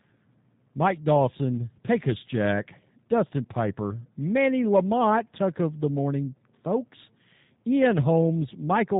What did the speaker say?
Mike Dawson, Pecos Jack, Dustin Piper, Manny Lamont, Tuck of the Morning Folks, Ian Holmes, Michael